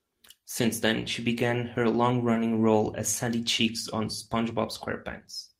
Since then, she began her long-running role as Sandy Cheeks on "SpongeBob SquarePants".